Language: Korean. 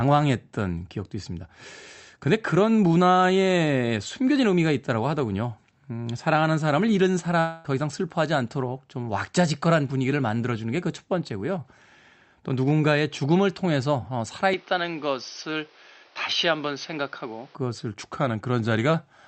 당황했던 기억도 있습니다. 근데 그런 문화에 숨겨진 의미가 있다라고 하더군요. 음, 사랑하는 사람을 잃은 사람이 더 이상 슬퍼하지 않도록 좀 왁자지껄한 분위기를 만들어주는 게 그 첫 번째고요. 또 누군가의 죽음을 통해서 어, 살아있다는 것을 다시 한번 생각하고 그것을 축하하는 그런 자리가